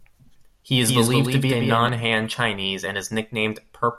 He is believed to be a non-Han Chinese and is nicknamed "Purple